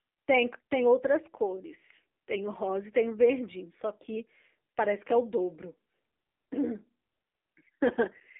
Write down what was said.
Tem, tem outras cores. Tem o rosa e tem o verdinho, só que parece que é o dobro.